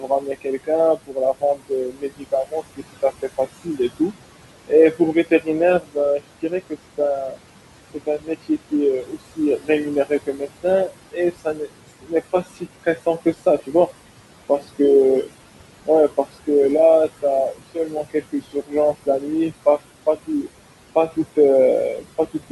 ramener quelqu'un pour la vente des médicaments qui est tout à fait facile et tout. Et pour vétérinaire, ben, je dirais que c'est un, c'est un métier qui est aussi rémunéré que médecin et ça n'est ce n'est pas si stressant que ça, tu vois. Parce que Ouais, parce que là, tu as seulement quelques urgences la nuit, pas, pas, tout, pas, toutes, euh, pas toutes